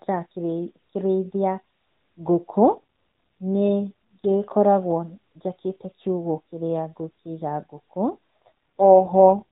ndĩrakĩrĩithia ngũkũ, nĩ ngĩgĩkoragwo njakĩte kiugũ kĩrĩa ngũkĩiga ngũkũ. Oho